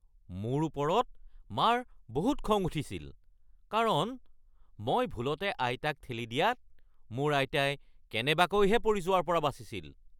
মোৰ ওপৰত মাৰ বহুত খং উঠিছিল কাৰণ মই ভুলতে আইতাক ঠেলি দিয়াত মোৰ আইতাই কেনেবাকৈহে পৰি যোৱাৰ পৰা বাচিছিল।